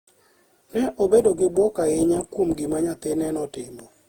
Ne obedo gi bwok ahinya kuom gima nyathine notimo.